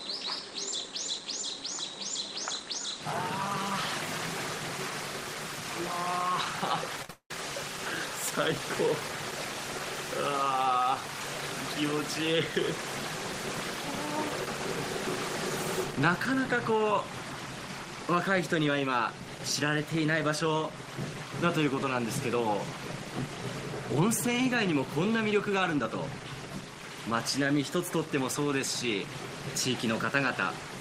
最高あ気持ちいいなかなかこう若い人には今知られていない場所だということなんですけど温泉以外にもこんな魅力があるんだと街並み一つとってもそうですし地域の方々